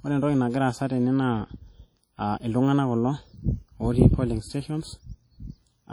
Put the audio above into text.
ore entoki nagira aasa tene naa iltung'anak kulo otii poling stations